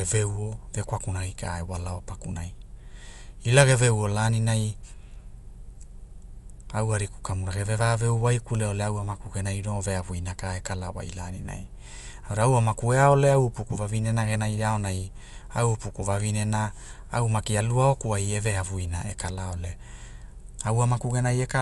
gave uo, vekwakunagi ka e walao pakunai, ila geve uo laninai, au ariku kamura geve va ko waikuleo au amaku genai no veavuira kala wai laninai, aurai au amaku e ao leao au upuku vavinena genai aonai, au upuku vevinena, aumaki alu au- kuai e veavuina e kala ole, au amaku genai e